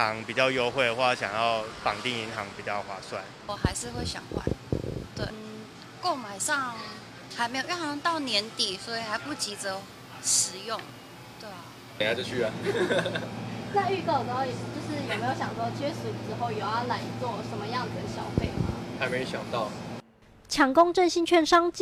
行比较优惠的话，想要绑定银行比较划算。我还是会想换，对，购买上还没有，因为好像到年底，所以还不急着使用，对啊。等下就去啊。在 预购的时候，就是有没有想说七月十五之后有要来做什么样的消费吗？还没想到。抢攻振兴券商